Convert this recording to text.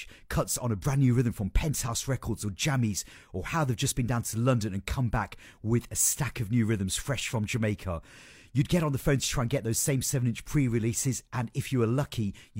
cuts on a brand new rhythm from Penthouse Records or Jammys, or how they've just been down to London and come back with a stack of new rhythms fresh from Jamaica. You'd get on the phone to try and get those same 7 inch pre releases, and if you were lucky,